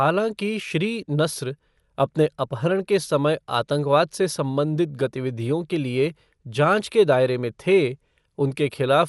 हालांकि श्री नस्र अपने अपहरण के समय आतंकवाद से संबंधित गतिविधियों के लिए जाँच के दायरे में थे, उनके खिलाफ